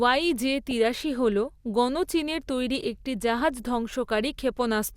ওয়াইজে তিরাশি হলো গণচীনের তৈরি একটি জাহাজ ধ্বংসকারী ক্ষেপণাস্ত্র।